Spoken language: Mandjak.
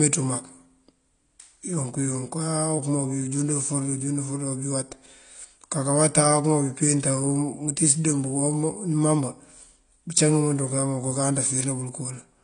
bameenţú mak. Yunk yunk áa okëma jundëf ajundëf áa bí wuwat. Unkaka watáa okëma bí pet utíis dëmb omaŋ bá, bëncang bëmënţ bun okoo káata fíir bël kooloŋ.